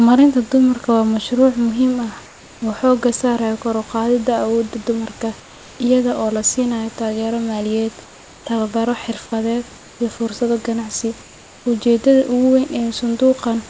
Horumarinta dumarka waa mashruuc muhiim ah oo xooga saaraya kor u qaadidda awoodda dumarka iyada oo la siinayo taageero maaliyadeed, tababaro xirfadeed, iyo fursado ganacsi. Ujeedada ugu weyn ee sanduuqan